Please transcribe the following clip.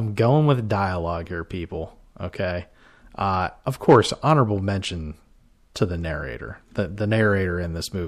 I'm going with dialogue here, people. Okay. Uh, of course, honorable mention to the narrator. The, the narrator in this movie